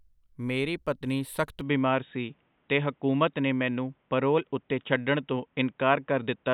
ਮੇਰੀ ਪਤਨੀ ਸਖਤ ਬੀਮਾਰ ਸੀ, ਤੇ ਹਕੂਮਤ ਨੇ ਮੈਨੂੰ ਪਰੋਲ ਉਤੇ ਛੱਡਣ ਤੋਂ ਇਨਕਾਰ ਕਰ ਦਿੱਤਾ